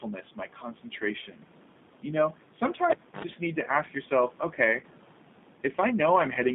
my concentration. You know, sometimes just need to ask yourself, okay, if I know I'm heading